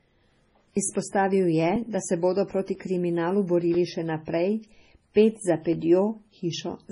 Izpostavil je, da se bodo proti kriminalu borili še naprej ped za pedjo, hišo